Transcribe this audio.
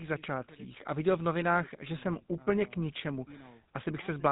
začátcích, a viděl v novinách, že jsem úplně k ničemu, asi bych se